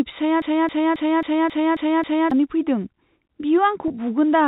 फिसाइया फेनानै फैदों। बियो आंखौ बुगोनदां।